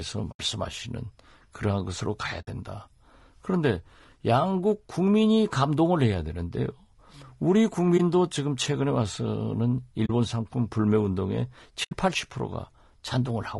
말씀하시는 그러한 것으로 가야 된다. 그런데 양국 국민이 감동을 해야 되는데요. 우리 국민도 지금 최근에 와서는 일본 상품 불매운동에 7, 80%가 잔동을 하고